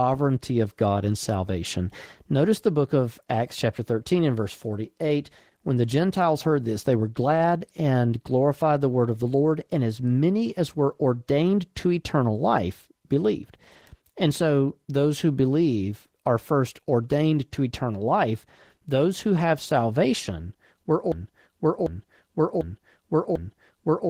sovereignty of God in salvation, notice the book of Acts, chapter 13, and verse 48 when the Gentiles heard this, they were glad and glorified the word of the Lord, and as many as were ordained to eternal life believed. And so those who believe are first ordained to eternal life. Those who have salvation were